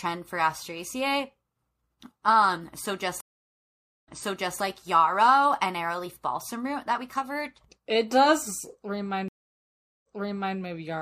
trend for asteraceae um so just like yarrow and arrowleaf balsam root that we covered it does remind me of